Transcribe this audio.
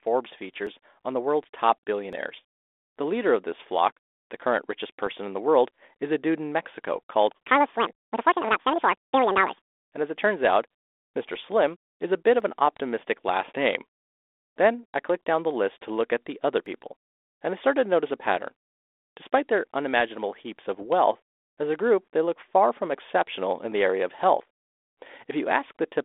Forbes features on the world's top billionaires. The leader of this flock, the current richest person in the world, is a dude in Mexico called Carlos Slim, with a fortune of about $74 billion. And as it turns out, Mr. Slim is a bit of an optimistic last name. Then I clicked down the list to look at the other people, and I started to notice a pattern. Despite their unimaginable heaps of wealth, as a group, they look far from exceptional in the area of health. If you ask the typical